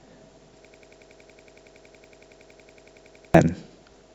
end